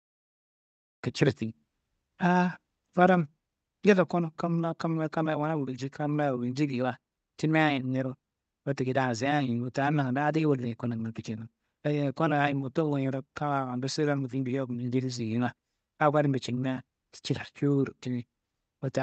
kiciro timi, aaah fadan yalla konu, kam laa kam laa kam laayi mana gulji, kam laayi gulji geyiwa, timiaye niro wote geyiro ansiyan, wote adi nangando ekolla wolla niro kicinu, daayi ekolla adi moton gono yado, kammayi awongu silengu findi, feku, njedi geinuwa, ako adinmbe cinimia kicilaro jewuro timi. Wote